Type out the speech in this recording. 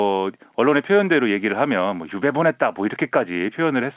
뭐 언론의 표현대로 얘기를 하면 뭐 유배 보냈다 뭐 이렇게까지 표현을